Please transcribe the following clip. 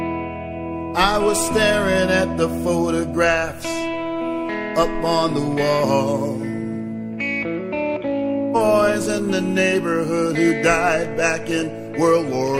I was staring at the photographs up on the wall boys in the neighborhood who died back in World War